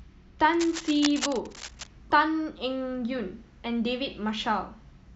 Tan See Boo Tan Eng Yoon and David Marshall